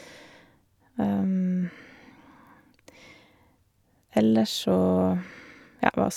Ellers så, ja, var oss